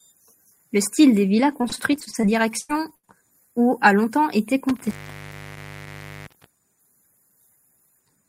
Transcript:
Le style des villas construites sous sa direction où a longtemps été